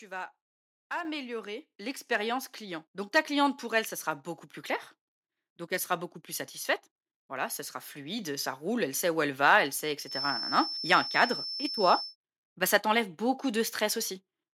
vas améliorer l'expérience client. Donc ta cliente, pour elle, ça sera beaucoup plus clair. Donc elle sera beaucoup plus satisfaite. Voilà, ça sera fluide, ça roule, elle sait où elle va, elle sait, etc. Il y a un cadre. Et toi, bah, ça t'enlève beaucoup de stress aussi.